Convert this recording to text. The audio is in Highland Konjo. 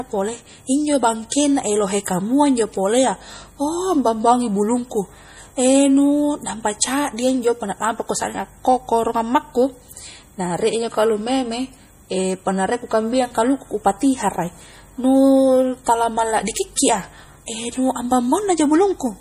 pole injo bangkeng na lohe kamua injo pole ouh ambaung-baungi bulungku nampa caddi a injo punna lampa ku sakring akkoko rung ammaku na riek injo kalumeme punna riek ku kambiang kaluku ku patihara i nu tala malla di kikki a nu ambaung-baung na ja bulungku